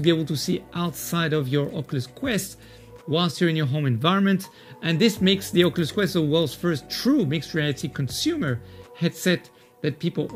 be able to see outside of your Oculus Quest whilst you're in your home environment. And this makes the Oculus Quest the world's first true mixed reality consumer headset that people